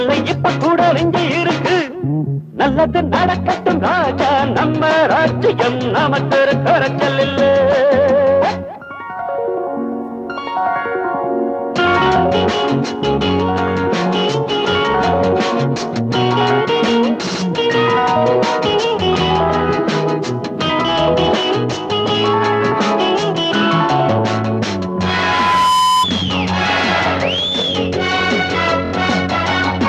தொல்லை இப்ப கூட நெஞ்சில் இருக்கு நல்லது நடக்கட்டும் ராஜா நம்ம ராஜ்யம் நமக்கு குறைச்சல் இல்லை Thank you.